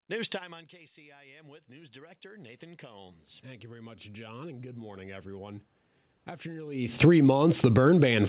News time on KCIM with news director Nathan Combs. Thank you very much, John, and good morning, everyone. After nearly three months, the burn ban for Audubon